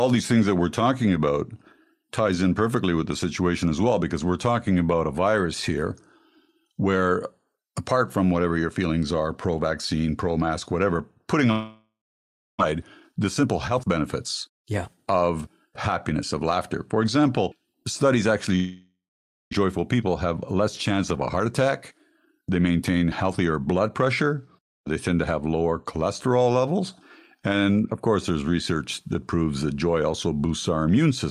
all these things that we're talking about ties in perfectly with the situation as well, because we're talking about a virus here where, apart from whatever your feelings are pro vaccine, pro mask, whatever, putting aside, the simple health benefits yeah. of happiness, of laughter. For example, Studies actually joyful people have less chance of a heart attack. They maintain healthier blood pressure. They tend to have lower cholesterol levels. And of course, there's research that proves that joy also boosts our immune